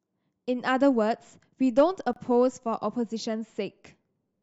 in other words we don't oppose for opposition's sake